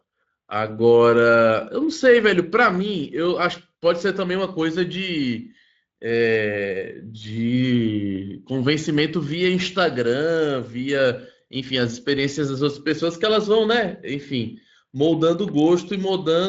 Agora, eu não sei, velho. Pra mim, eu acho que pode ser também uma coisa de, é, de convencimento via Instagram, via, enfim, as experiências das outras pessoas que elas vão, né? Enfim, moldando gosto e